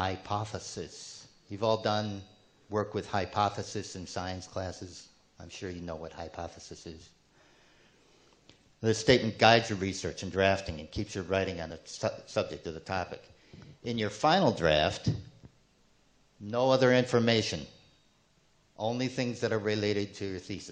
hypothesis. You've all done work with hypothesis in science classes. I'm sure you know what hypothesis is. The statement guides your research and drafting and keeps your writing on the su subject of the topic. In your final draft, no other information, only things that are related to your thesis.